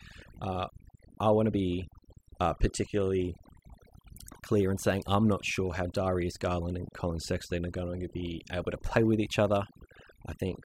Uh, I want to be uh, particularly clear in saying I'm not sure how Darius Garland and Collin Sexton are going to be able to play with each other I think